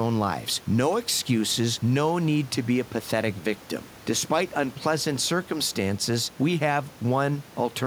own lives. No excuses, no need to be a pathetic victim. Despite unpleasant circumstances, we have one